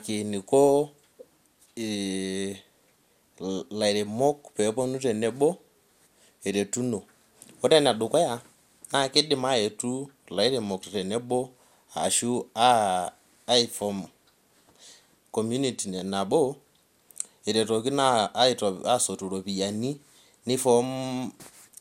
eniko lairemok teneponu tenebo eretuno ore enedukuya na kima aetu lairemok teneno tenebo eretokino asotu ropiyani